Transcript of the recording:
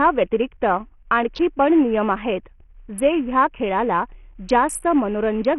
व्यतिरिक्त आणखी पण नियम आहेत, जे ह्या खेळाला जास्त मनोरंजक